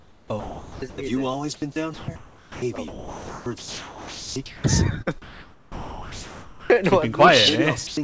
Oh, this, this, have you always been down here? Maybe you've overheard some of Oz's secrets. no answer. Uh, no Keeping quiet, eh? I'll sync